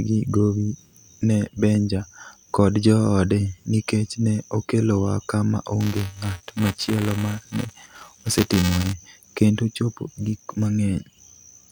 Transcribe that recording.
nigi gowi ne Benja kod joode nikech ne okelowa kama onge ng'at machielo ma ne osetimoe kendo chopo gik mang'eny, "